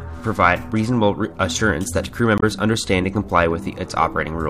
provide reasonable re assurance that crew members understand and comply with the, its operating